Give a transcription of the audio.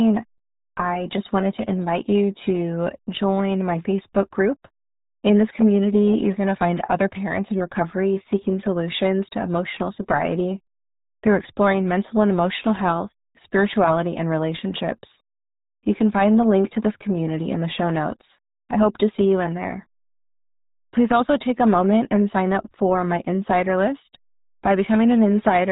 I just wanted to invite you to join my Facebook group. In this community, you're going to find other parents in recovery seeking solutions to emotional sobriety through exploring mental and emotional health, spirituality, and relationships. You can find the link to this community in the show notes. I hope to see you in there. Please also take a moment and sign up for my insider list. By becoming an insider,